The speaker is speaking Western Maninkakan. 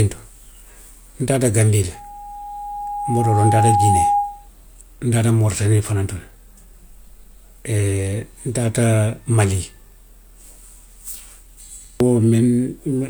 minnu to, ntaata ganbii le, nbota woto ntaata ginee, ntaata mootitanii fanaŋ to le, ntaata mali. boŋ,